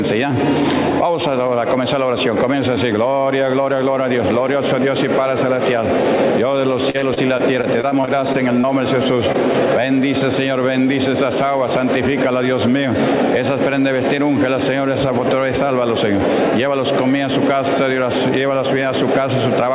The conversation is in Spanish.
ya. Vamos a comenzar la oración. Comienza así. Gloria, gloria, gloria a Dios. Glorioso Dios y Padre Celestial. Dios de los cielos y la tierra. Te damos gracias en el nombre de Jesús. Bendice, Señor, bendice esas aguas. Santifícala, Dios mío. Esas prendas de vestir, gel, Señor. Esas salva sálvalo, Señor llévalos comida a su casa, llévalos vidas a su casa, su trabajo,